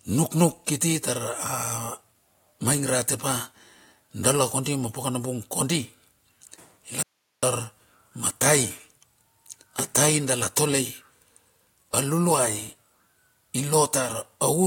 nuknuk kiti tar amaing rate pa dala kondi ma pakanabung kondi, ilar tar ma atai, atai dala tolei. Aluluia i lotar a